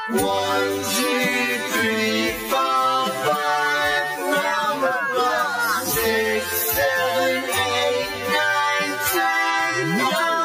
One, two, three, four, five. Number Six, seven, eight, nine, ten. Number